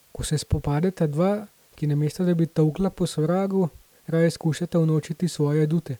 Ko se spopadeta dva, ki namesto da bi tolkla po sovragu, raje skušata unovčiti svoje adute.